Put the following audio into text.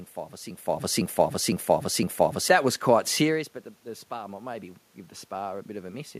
five or six that was quite serious. But the, the spa might maybe give the spa a bit of a miss